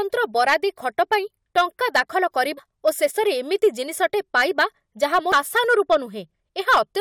ବରାଦୀ ଖଟ ପାଇଁ ଟଙ୍କା ଦାଖଲ କରିବା ଓ ଶେଷରେ ଏମିତି ଜିନିଷଟେ ପାଇବା, ଯାହା ମୋର ଆଶାନୁରୂପ ନୁହେଁ, ଏହା